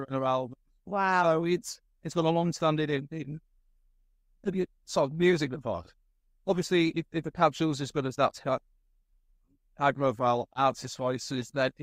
and her album. Wow. So it's it's got a long standing in, in sort of music part. Obviously, if, if the capsule's as good as that high profile artist voices, that